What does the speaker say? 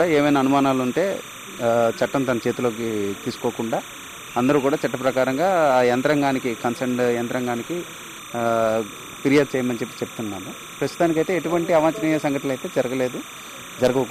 ఏమైనా అనుమానాలు ఉంటే చట్టం తన చేతిలోకి తీసుకోకుండా అందరూ కూడా చట్ట ప్రకారంగా ఆ యంత్రాంగానికి కన్సర్న్ యంత్రాంగానికి ఫిర్యాదు చేయమని చెప్పి చెప్తున్నాము ప్రస్తుతానికైతే ఎటువంటి అవాంఛనీయ సంఘటనలు అయితే జరగలేదు జరగకూడదు